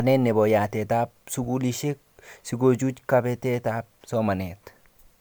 nebo yatetab skulishek sikochuch kabetetab somanet